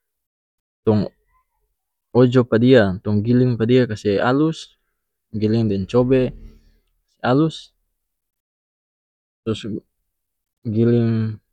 tong ojo pa dia tong giling pa dia kase alus giling deng cobe kase alus trus giling